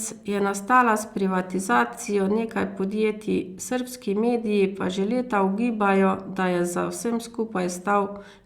je nastala s privatizacijo nekaj podjetij, srbski mediji pa že leta ugibajo, da je za vsem skupaj stal